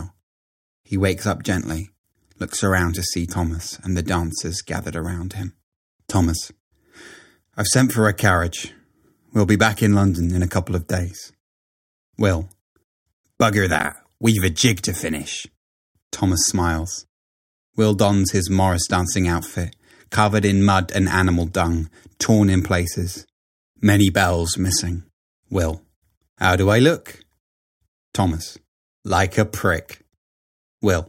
He wakes up gently, looks around to see Thomas and the dancers gathered around him. Thomas, I've sent for a carriage. We'll be back in London in a couple of days. Will, bugger that. We've a jig to finish. Thomas smiles. Will dons his Morris dancing outfit, covered in mud and animal dung, torn in places. Many bells missing. Will. How do I look? Thomas. Like a prick. Will.